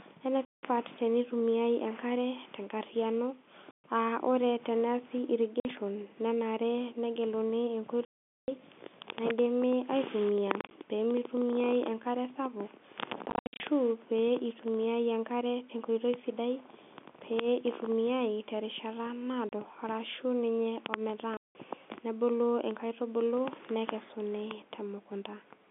Enetipat teneitumiai enkare tenkaryiano a ore teneasi irrigation naa kenare neitumiai enkoitoi naidimi aitumia peemeitumiai enkare sapuk arashu pee eitumiai enkare tenkoitoi sidai peitumiai terishata naado arashu ninye ometaa nebulu inkaitublu nekesuni temukunda.